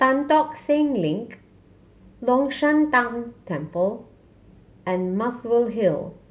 Tan Tock Seng Link Long Shan Tang Temple and Muswell Hill